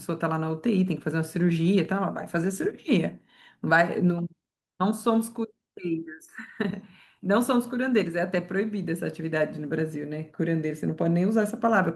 pessoa está lá na UTI, tem que fazer uma cirurgia, tá ela vai fazer cirurgia. Vai, não, não somos curadeiros. Não são os curandeiros, é até proibida essa atividade no Brasil, né? Curandeiro, você não pode nem usar essa palavra,